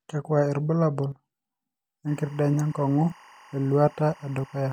kakua irbulabol le nkerdeny enkong'u eluata e dukuya